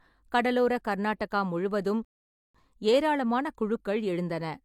கடலோர கர்நாடகா முழுவதும் ஏராளமான குழுக்கள் எழுந்தன.